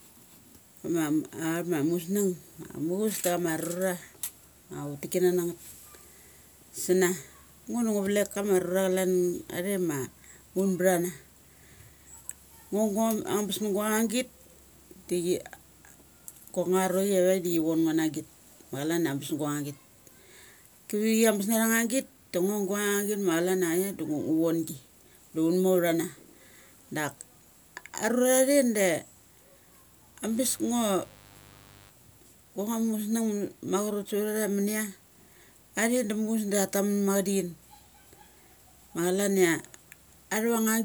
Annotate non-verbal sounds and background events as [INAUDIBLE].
ma, ama, amusnung ma mu chus da cha ma rura [NOISE] ma ut tik kana na ngeth sana. Ngo da ngu valek kama rura chalan athe ma un btha na [NOISE] ngo gang ambes na guang nga git di chi a kok guang nga ro chi avaik da chi von ngo dang git ma clana ambes na guang nga git. Ki vi chi ambes na tha nga git ma chalan ai do ngu vongi. Doun mo vtha na. Dak arura athere da ambes ngo, gua nga musnung ma cha rot savtha tha mania, athere da muchus da tha tammun ma cha di chin. Ma calan ia athava nga